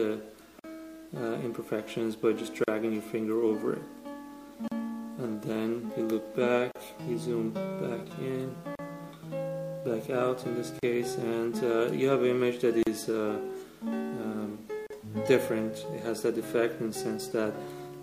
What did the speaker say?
the uh, imperfections by just dragging your finger over it and then you look back you zoom back in back out in this case and uh, you have an image that is uh, um, different it has that effect in the sense that